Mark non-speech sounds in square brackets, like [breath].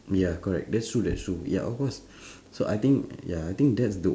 ya correct that's true that's true ya of course [breath] so I think ya I think that's the